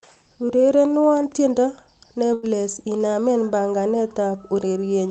urerenwon tyendo nameless inamen panganet ab ureryenyun